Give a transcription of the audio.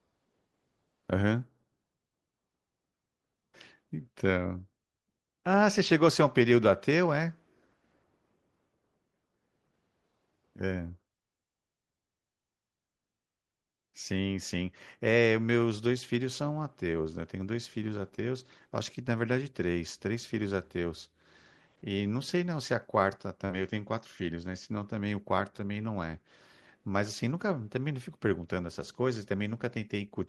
Aham. Então. Ah, você chegou a ser um período ateu, é? É. Sim, sim. É, meus dois filhos são ateus, né? Tenho dois filhos ateus. Acho que na verdade três, três filhos ateus. E não sei não se a quarta também. Eu tenho quatro filhos, né? Se não também o quarto também não é. Mas assim, nunca, também não fico perguntando essas coisas, também nunca tentei incutir